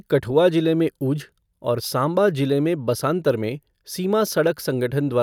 कठुआ जिले में ऊझ और सांबा जिले में बसांतर में सीमा सड़क संगठन द्वारा